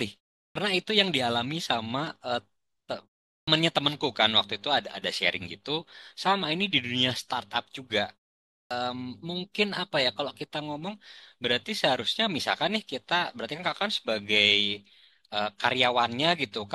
Karena itu yang dialami sama eh, te- temennya temanku kan waktu itu ada ada sharing gitu. Sama ini di dunia startup juga. Em, mungkin apa ya kalau kita ngomong berarti seharusnya misalkan nih kita berarti kan kakak kan sebagai eh, karyawannya gitu